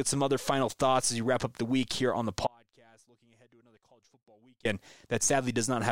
get some other final thoughts as you wrap up the week here on the weekend that sadly does not have